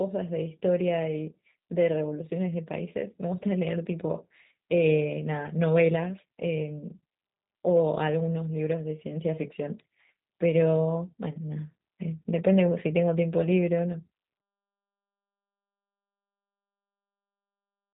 cosas de historia y de revoluciones de países, me gusta leer tipo, eh, nada, novelas em, o algunos libros de ciencia ficción, pero bueno, nada, eh, depende si tengo tiempo libre o no.